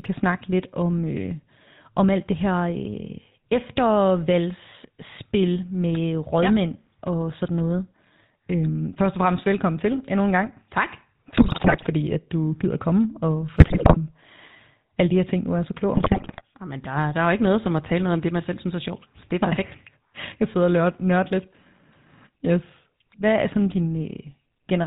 kan snakke lidt om, øh, om alt det her øh, eftervalgsspil med rådmænd ja. og sådan noget. Øhm, først og fremmest velkommen til endnu en gang. Tak. Tusind tak, fordi at du gider komme og fortælle om alle de her ting, du er så klog omkring. Jamen, der, der er jo ikke noget som at tale noget om det, man selv synes er sjovt. Så det er perfekt. Jeg sidder og nørder lidt. Yes. Hvad er sådan dine øh,